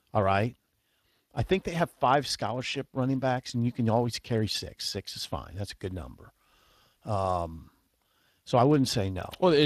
All right. I think they have five scholarship running backs, and you can always carry six. Six is fine. That's a good number. Um, so I wouldn't say no. Well, is